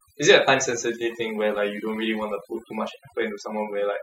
is it a time sensitive thing where like you don't really want to put too much effort into someone where like